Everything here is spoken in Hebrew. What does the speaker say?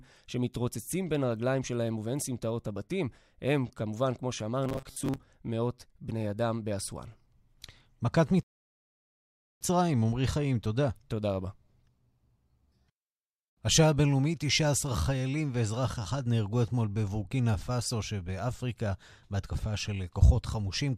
שמתרוצצים בין הרגליים שלהם ובין סמטאות הבתים. הם, כמובן, כמו שאמרנו, עקצו מאות בני אדם באסואן. מכת מצרים, עמרי חיים, תודה. תודה רבה. השעה הבינלאומית, 19 חיילים ואזרח אחד נהרגו אתמול בבורקינה פאסו שבאפריקה בהתקפה של כוחות חמושים,